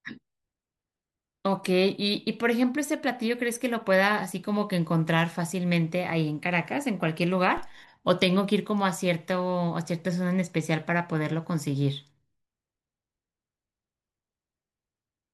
Ok, y, y por ejemplo, ¿este platillo crees que lo pueda así como que encontrar fácilmente ahí en Caracas, en cualquier lugar? ¿O tengo que ir como a cierto, a cierta zona en especial para poderlo conseguir?